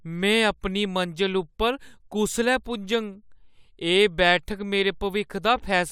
में अपनी मंजल उप्पर कुसलै पुज्जङ? एह् बैठक मेरे भविक्ख दा फैसला